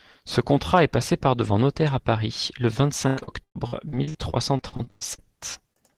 Ce contrat est passé par-devant notaire à Paris le vingt-cinq octobre mille trois cent trente-sept.